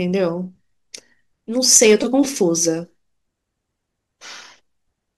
entendeu? Não sei, eu tô confusa.